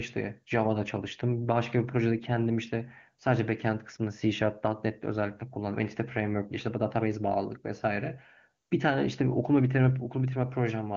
işte Java'da çalıştım. Başka bir projede kendim işte Sadece backend kısmını C Sharp, .NET'te özellikle kullandım. Entity Framework, işte bu database bağlılık vesaire. Bir tane işte bir okulu bitirme, okulu bitirme projem